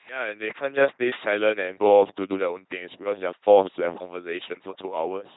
ya and they can't just stay silent and go off to do their own things because they are forced to have conversation for two hours